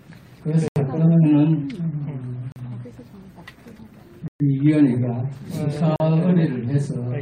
그 사건은 우리 위원회가 수사 의뢰를 해서